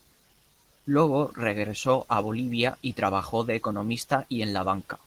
Luego regresó a Bolivia y trabajó de economista y en la banca.